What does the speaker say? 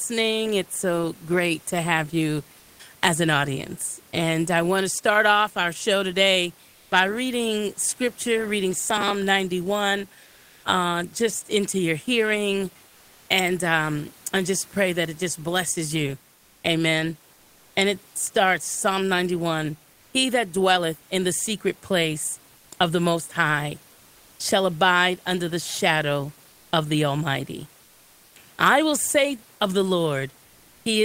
listening. It's so great to have you as an audience. And I want to start off our show today by reading scripture, reading Psalm 91, uh, just into your hearing. And, um, and just pray that it just blesses you. Amen. And it starts Psalm 91 He that dwelleth in the secret place of the Most High shall abide under the shadow of the Almighty. I will say of the Lord, He